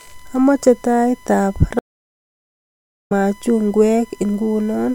Amache taitab machungwek nguno